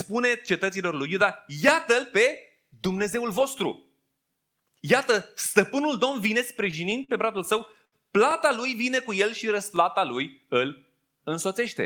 Spune cetăților lui Iuda, iată-l pe Dumnezeul vostru. Iată, stăpânul Domn vine sprijinind pe bratul său, plata lui vine cu el și răsplata lui îl însoțește.